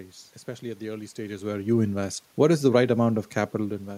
raise, especially at the early stages where you invest? What is the right amount of capital to invest,